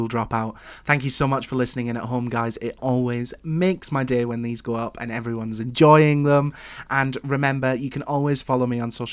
Dropout. Thank you so much for listening in at home, guys. It always makes my day when these go up and everyone's enjoying them. And remember, you can always follow me on social